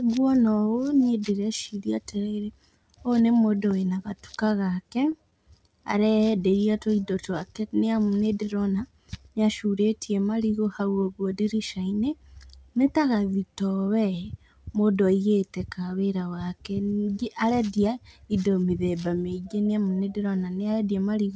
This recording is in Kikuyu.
ngwona ũũ niĩ ndĩreciria atĩrĩrĩ, ũyũ nĩ mũndũ wĩna gatuka gake, areyenderia tũindo twake nĩ amu nĩ ndĩrona nĩ acurĩtie marigo hau ũguo ndirisha-inĩ, nĩ ya gathito we, mũndũ aigĩte ka wĩra wake, ningĩ arendia indo mĩthemba mĩingĩ, nĩ ndĩrona nĩ arendia marigo,